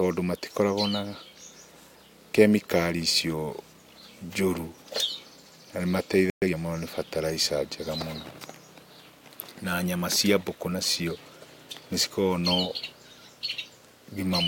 tondũ matikoragwo na kemikali ico njũru na nĩmateithagia mau nĩ bataraitha njega mũno. Na nyama cia mbũkũ nacio nĩ cikoragwo na ũgima